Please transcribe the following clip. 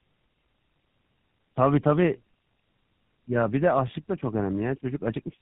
tabii tabii ya bir de açlık da çok önemli yani. Çocuk acıkmış